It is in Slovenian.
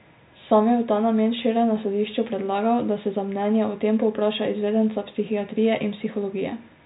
Sam je v ta namen včeraj na sodišču predlagal, da se za mnenje o tem povpraša izvedenca psihiatrije in psihologije.